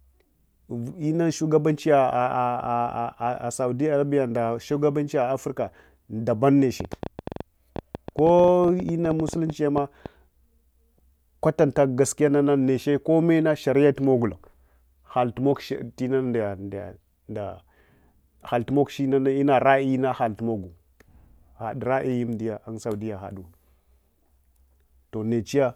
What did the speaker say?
Ina unshuga banchiya ah’ah saudiyah arabiya nda shugabanchiya africa daban neche ko innaun musulunchiyema kwatanta gaskiya nana neche komme nah sharia tumogula halmog tnunda tinana ina ra’ayina haltumogu had ra’ayi umdiya un saudiya hadu nechiya